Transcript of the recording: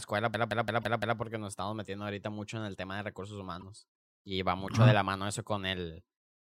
escuela porque nos estamos metiendo ahorita mucho en el tema de recursos humanos. Y va mucho de la mano eso con el